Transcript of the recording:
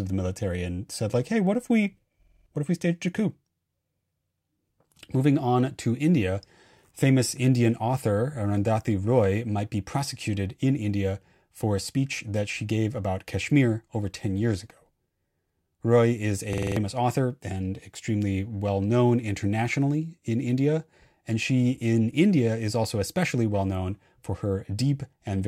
of the military and said, like, hey, what if we what if we staged a coup? Moving on to India, famous Indian author Arundhati Roy might be prosecuted in India for a speech that she gave about Kashmir over 10 years ago. Roy is a famous author and extremely well known internationally in India, and she in India is also especially well known for her deep and